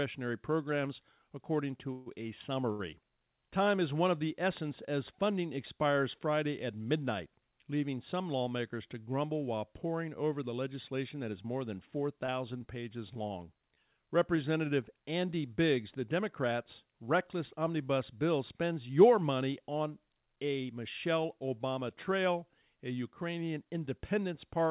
discretionary programs according to a summary. Time is one of the essence as funding expires Friday at midnight, leaving some lawmakers to grumble while poring over the legislation that is more than 4,000 pages long. Representative Andy Biggs, the Democrats' reckless omnibus bill spends your money on a Michelle Obama trail, a Ukrainian independence park